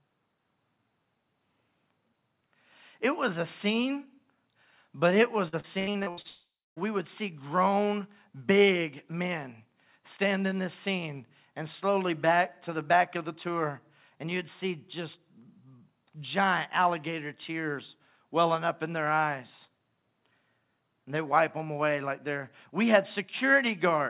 It was a scene but it was a scene that was so We would see grown, big men stand in this scene and slowly back to the back of the tour, and you'd see just giant alligator tears welling up in their eyes. And they wipe them away like they're. We had security guards